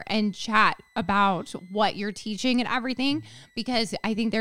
and chat about what you're teaching and everything mm-hmm. because I think there'd